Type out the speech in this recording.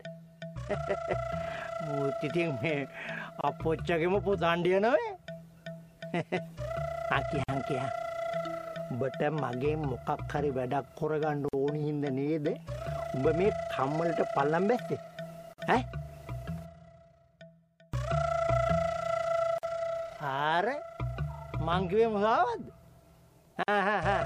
ඌතිතින් මේ අපොච්චගෙම පුතන්ඩිය නොවේ අකිහන් කියා බට මගේ මොකක් හරි වැඩක් කොරගන්න ඕනි හින්ද නේද උඹ මේ කම්මලට පල්ලම් බැස්සේ ඇ ආර මංකිවේ මුසාවද